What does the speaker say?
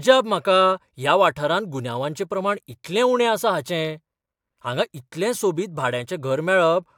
अजाप म्हाका ह्या वाठारांत गुन्यांवाचें प्रमाण इतलें उणें आसा हाचें ! हांगा इतलें सोबीत भाड्याचें घर मेळप